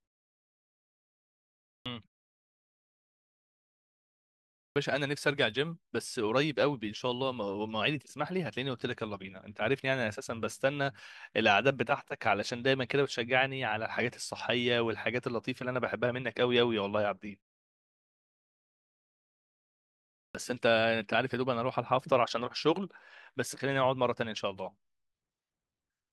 امم. باشا انا نفسي ارجع جيم بس قريب قوي ان شاء الله م- مواعيدي تسمح لي هتلاقيني قلت لك يلا بينا انت عارفني يعني، انا اساسا بستنى الاعداد بتاعتك علشان دايما كده بتشجعني على الحاجات الصحيه والحاجات اللطيفه اللي انا بحبها منك قوي قوي والله يا عبدين بس انت انت عارف يا دوب انا اروح الحق افطر عشان اروح الشغل بس خلينا نقعد مره تانية ان شاء الله